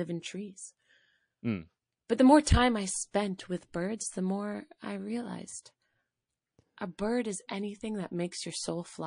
live in trees. Mm. But the more time I spent with birds, the more I realized a bird is anything that makes your soul